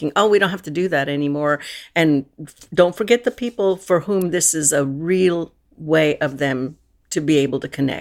oh, we don't have to do that anymore. And don't forget the people for whom this is a real way of them to be able to connect.